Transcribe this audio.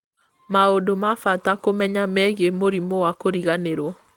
maũndũ ma bata kũmenya megiĩ mũrimũ wa kũriganĩrwo